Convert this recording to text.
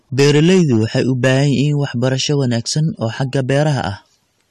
Beeraleydu waxay u baahan yihiin waxbarasho wanaagsan oo xagga beeraha ah.